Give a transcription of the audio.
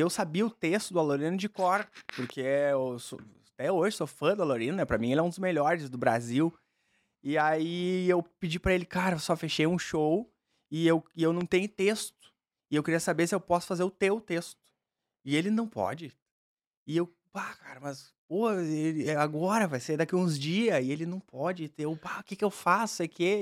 Eu sabia o texto do Alorino de cor, porque eu sou, até hoje sou fã do Alorino, né? Pra mim ele é um dos melhores do Brasil. E aí eu pedi para ele, cara, eu só fechei um show e eu, e eu não tenho texto. E eu queria saber se eu posso fazer o teu texto. E ele não pode. E eu, pá, cara, mas pô, ele, é agora vai ser daqui uns dias e ele não pode ter. O que que eu faço aqui?